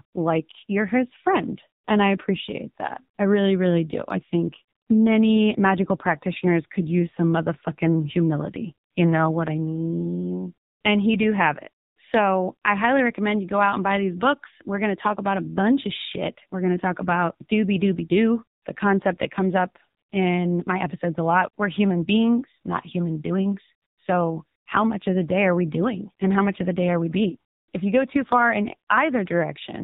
like you're his friend. And I appreciate that. I really, really do. I think many magical practitioners could use some motherfucking humility. You know what I mean? And he do have it. So I highly recommend you go out and buy these books. We're going to talk about a bunch of shit. We're going to talk about doobie doobie doo, the concept that comes up in my episodes a lot. We're human beings, not human doings. So how much of the day are we doing and how much of the day are we being? If you go too far in either direction,